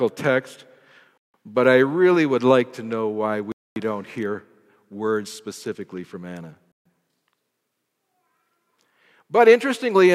text, but I really would like to know why we don't hear words specifically from Anna. But interestingly